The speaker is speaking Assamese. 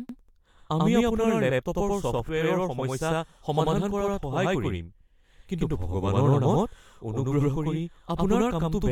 আমি আপোনাৰ লেপটপৰ ছফ্টৱেৰৰ সমস্যা সমাধান কৰাত সহায় কৰিম কিন্তু ভগৱানৰ নামত অনুগ্ৰহ কৰি আপোনাৰ কামটো